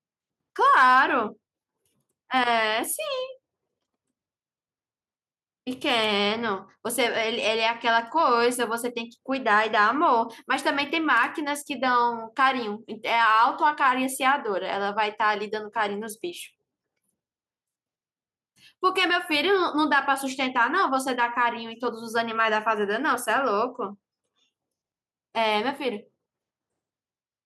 Claro, é, sim, pequeno. Você, ele, ele é aquela coisa, você tem que cuidar e dar amor. Mas também tem máquinas que dão carinho. É a autoacariciadora, ela vai estar ali dando carinho nos bichos. Porque, meu filho, não não dá para sustentar, não, você dá carinho em todos os animais da fazenda, não, você é louco. É, meu filho.